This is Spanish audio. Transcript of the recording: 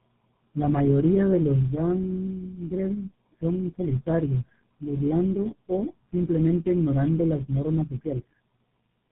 La mayoría de los gangrel son solitarios, burlando, o simplemente ignorando las normas sociales.